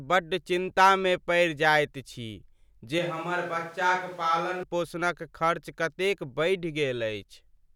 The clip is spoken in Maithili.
बड्ड चिन्तामे पड़ि जाइत छी जे हमर बच्चाक पालन पोषणक खर्च कतेक बढ़ि गेल अछि।